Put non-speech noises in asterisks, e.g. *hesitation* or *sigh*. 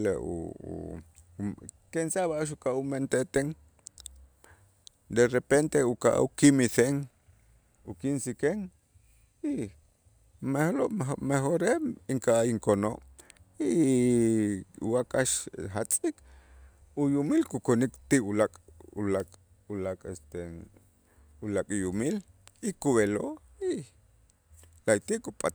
*hesitation* kensaj b'a'ax uka'aj umentejten, derrepente uka'aj ukimisen, ukinsiken y ma'lo' mejore inka'aj inkono' y wakax jatz' tz'iik uyumil kukonik ti ulaak' ulaak' ulaak' este ulaak' uyumil y kub'eloo' y la'ati' kup'ätik